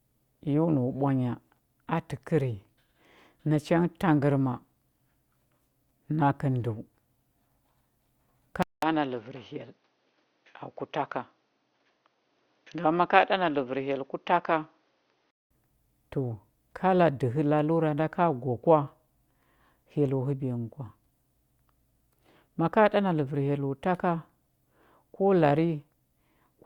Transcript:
yo nau ɓwanya təkəri nacha ngə tangərma nakə ndəu ka ɗa an ləvər hyell aku ta ka ngama maka na ləvər hyell ku ta ka to kala dəhə lalura nda ka gwa kwa hyello həbiya nghə kwa maka ɗa na ləvər hyello ta ka ko lari